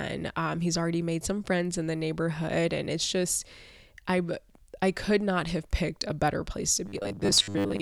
um, he's already made some friends in the neighborhood. And it's just, I I could not have picked a better place to be. Like this really